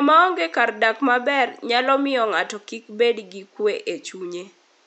maonge kar dak maber nyalo miyo ng'ato kik bed gi kuwe e chunye.